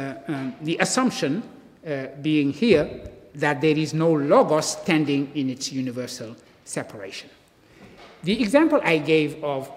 um, the assumption uh, being here that there is no logos standing in its universal separation. The example I gave of